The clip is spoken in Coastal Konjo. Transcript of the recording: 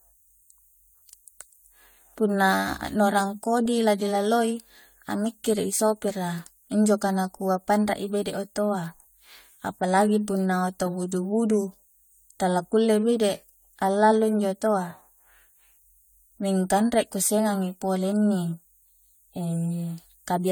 punna a'norang kodi la di lalloi ammikiri i sopir a injo ka nakua panrak i bede' otoa apalagi punna oto budu'-budu' tala kulle bede allalo injo otoa, mingkaa anre kussengang i pole inni kabiasa